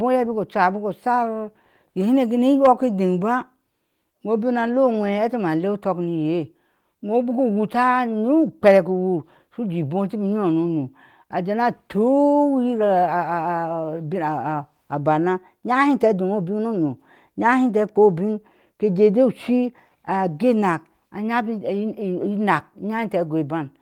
ibuɔje bik ocha bik a shar rye icire gunee yok edeɔ ba wo bik na lea wee leti malea utuk ni yee, wo bik u wute nu ukpa u wur shude i bɔɔ tina i yiy no onyó adee na tuu we yir a barna ayaŋ hin inte a duŋ obin no, oye ayoŋ inte aipu ubin ke jɛɛ do shiagɛɛnak ayaŋ bin inak a yaŋ bin inte a goi ibaŋ